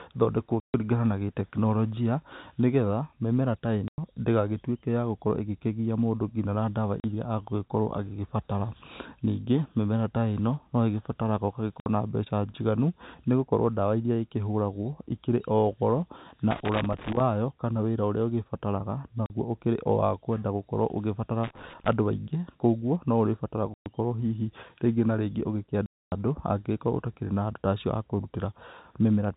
kũringana na gĩ- tekinoronjia, nĩgetha mĩmera ta ĩno ndĩgagĩtuĩke ya gũkorwo ĩgĩkĩgiya mũndũ nginya na ndawa ĩrĩa egũgĩkorwo agĩgĩbatara. Ningĩ mĩmera ta ĩno no ĩgĩbataraga ũgagĩkorwo na mbeca njĩganu, nĩgũkorwo ndawa ĩrĩa ĩkĩhũragwo ĩkĩrĩ o goro, na ũramati wayo kana wĩra ũrĩa ũgĩbataraga naguo ũkĩrĩ o wa kũenda gũkorwo ũgĩbatara andũ aingĩ, koguo no ũrĩbatara gũgĩkorwo hihi rĩngĩ na rĩngĩ ũgĩkĩandĩka andũ angĩgĩkorwo ũtakĩrĩ na andũ ta acio a kũrutĩra mĩmera